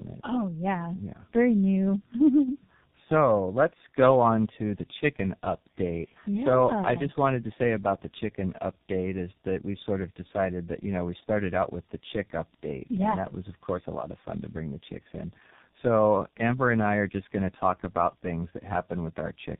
it? Oh, yeah. Yeah. Very new. So let's go on to the chicken update. Yeah. So I just wanted to say about the chicken update is that we've sort of decided that, you know, we started out with the chick update. Yeah. And that was, of course, a lot of fun to bring the chicks in. So Amber and I are just going to talk about things that happen with our